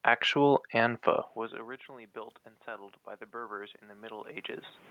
Actual Anfa was originally built and settled by the Berbers in the Middle Ages.